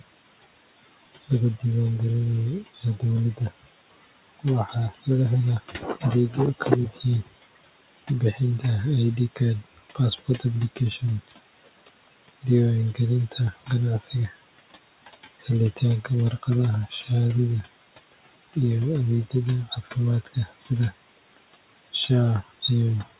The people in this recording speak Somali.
laga diiwaan gelinayo ee dowladda waxa laga helaa adeegyo kamid yihiin bixintanka ID card, passport application, Diiwaangelinta ganacsiga helitaanka warqada shahaadada iyo adeegyada caafimaadka ah sida SHA iyo